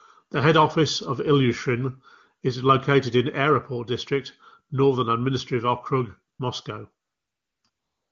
The head office of Ilyushin is located in Aeroport District, Northern Administrative Okrug, Moscow.